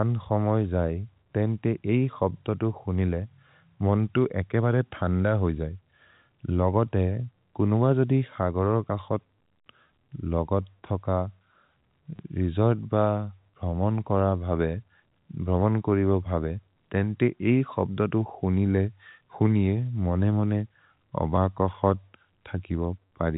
तन् ḥओमै ʐऐ, तेन्ते एइ ḥअब्त ḥउनिले, मोन्तु एके बरे थन्द होइ ʐऐ। लोगते, कुनुब जोदि ḥअगरर् कखोत् लोगत् थक, रेजोर्त् ब भ्रमोन् कोरिबो भबे, तेन्ते एइ ḥअब्त ḥउनिले, हुनिए, मोने मोने अब कखोत् थकिबो परि।